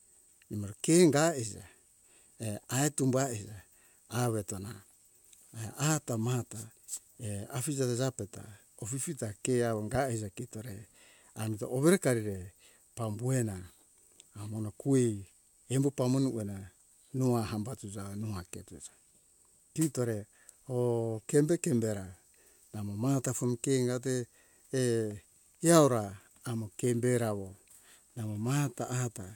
Imore ke ingae err ai tumbae awe tona ae hata mata err afije jape ta ofifita ke awo ungae eiza kito amita owere karire pambuhena amona koe embo pamone uena noa hamba tusa noa ake jusa kitore oh kembe kembera namo mahata ke ingate err eora amo kembera wo nao nahata mata